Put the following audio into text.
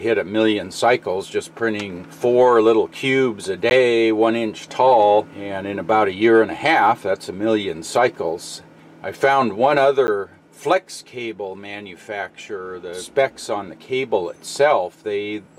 hit a million cycles just printing four little cubes a day, one inch tall, and in about a year and a half, that's a million cycles. I found one other flex cable manufacturer, the specs on the cable itself, they,